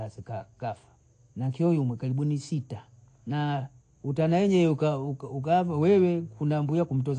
ka- kafa na nkeo yumo karibuni sita, na utanayenyewe uka- ukaavyo wewe kuna mbuya kumtoza